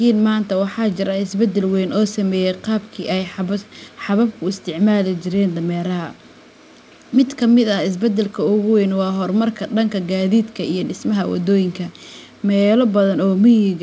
maanta, waxaa jira isbeddello weyn oo saameeyay qaabkii ay xabbabku u isticmaali jireen dameeraha. Mid ka mid ah isbeddelada ugu waaweyn waa horumarka dhanka gaadiidka iyo dhismaha waddooyinka. Meelo badan oo miyiga